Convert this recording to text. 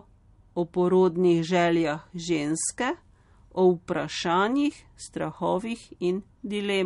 o porodnih željah ženske, o vprašanjih, strahovih in dilemah.